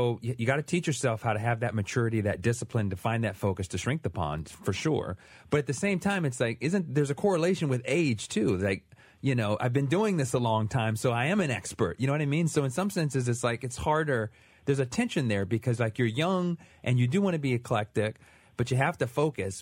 you, you got to teach yourself how to have that maturity, that discipline, to find that focus, to shrink the pond for sure. But at the same time, it's like isn't there's a correlation with age too? Like you know, I've been doing this a long time, so I am an expert. You know what I mean? So in some senses, it's like it's harder. There's a tension there because like you're young and you do want to be eclectic, but you have to focus.